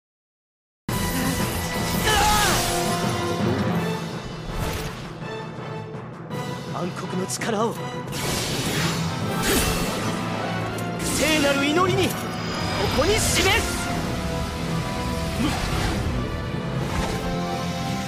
暗黒の力を聖なる祈りにここに示す